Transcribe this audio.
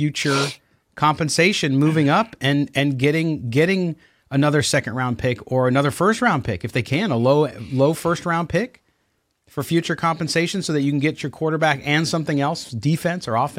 future compensation moving up and and getting getting another second round pick or another first round pick if they can, a low low first round pick for future compensation so that you can get your quarterback and something else, defense or